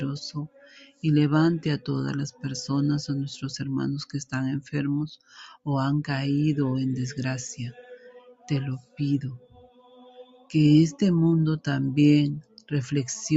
poderoso, y levante a todas las personas, a nuestros hermanos que están enfermos o han caído en desgracia te lo pido. Que este mundo también reflexione